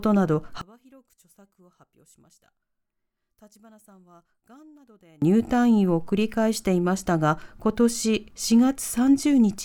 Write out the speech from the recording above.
となど幅広く著作を発表しました立花さんはがんなどで入退院を繰り返していましたが今年4月30日